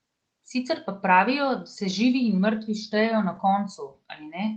Sicer pa pravijo, da se živi in mrtvi štejejo na koncu, ali ne?